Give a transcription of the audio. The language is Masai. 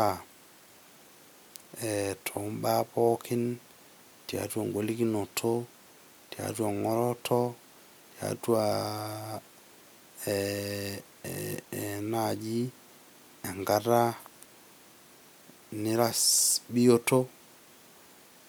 ee too mbaa pookin , tiatua engolikinoto , tiatua engoroto, tiatua ee e naji enkata naji nira bioto